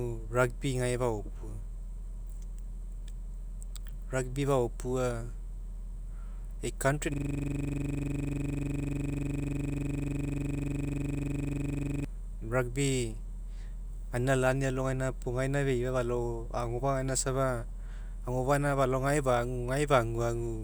rugby gae faopua. Rugby faopua kai country Rugby anina lani alogaina puo gaina feifa falao agofa'a gaina isa agofa'a gaina falao gae fagu gae faguagu